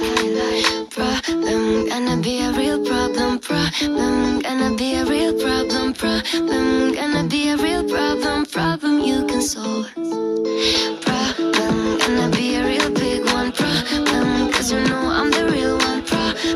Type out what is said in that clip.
problem, Gonna be a real problem, problem you can solve. Problem, gonna be a real big one, problem. Cause you know I'm the real one, problem.